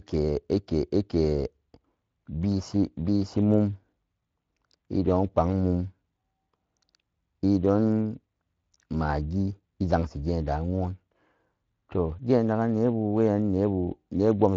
beshimu idon kpan mun idon maggi izanshigen nanxun to genakgan nebu weyan nyebu